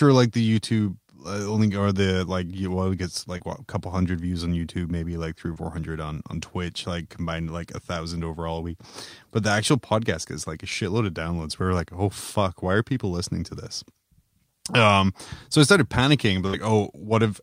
like the YouTube uh, only or the like you well it gets like what, a couple hundred views on YouTube, maybe like three or four hundred on on Twitch, like combined like a thousand overall a week. But the actual podcast gets like a shitload of downloads. we're like, oh fuck, why are people listening to this? Um, so I started panicking, like, oh, what if